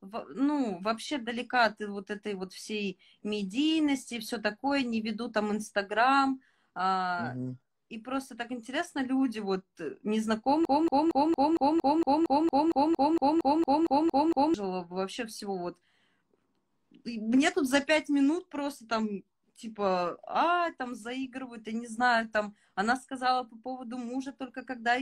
ну, вообще далека от вот этой вот всей медийности, все такое, не веду там Инстаграм. А, угу. И просто так интересно, люди, вот, незнакомый выдержала вообще всего вот. Мне тут за пять минут просто там типа, а, там заигрывают, я не знаю, там, она сказала по поводу мужа, только когда